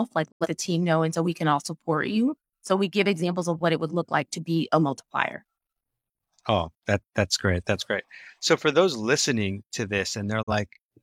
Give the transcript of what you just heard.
Like the team know, and so we can all support you. So we give examples of what it would look like to be a multiplier. Oh, that that's great. That's great. So for those listening to this and they're like,